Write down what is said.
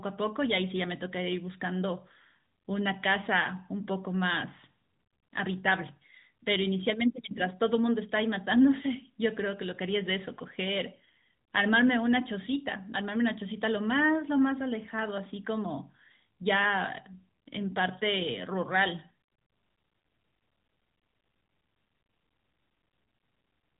a poco y ahí sí ya me tocaría ir buscando una casa un poco más habitable. Pero inicialmente, mientras todo el mundo está ahí matándose, yo creo que lo que haría es de eso, coger, armarme una chocita, armarme una chocita lo más, lo más alejado, así como ya en parte rural.